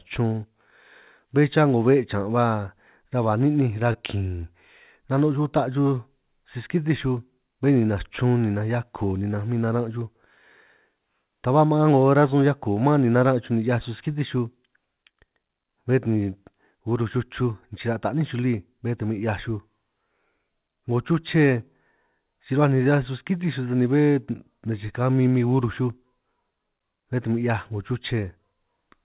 chrun bé chaa 'ngo be', chiñan' ba ta ba ni'ninj rakin nanon' xuj uta xuj siskitinj xuj, bé ninanj chrun ninanj hiako ninanj min naran' xuj, ta ba maan 'ngo rasun hiako man ni naran xuj ni 'hiaj xuj siskitinj, bé ta ni urruj xuj chruj ni chirra' taní xuj lí bé ta min 'hiaj xuj, 'ngo chuche si rruhua ni 'hiaj xuj siskitinj xuj sani bé nej sij kamin min urruj xuj, bé ta min 'hiaj 'ngo chuche.